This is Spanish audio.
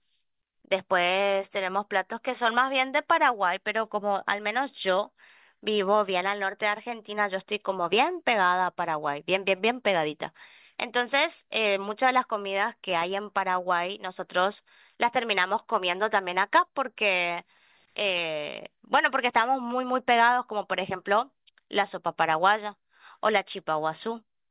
Después tenemos platos que son más bien de Paraguay, pero como al menos yo vivo bien al norte de Argentina, yo estoy como bien pegada a Paraguay, bien, bien, bien pegadita. Entonces, eh, muchas de las comidas que hay en Paraguay, nosotros las terminamos comiendo también acá porque, eh, bueno, porque estamos muy, muy pegados, como por ejemplo la sopa paraguaya o la chipa guazú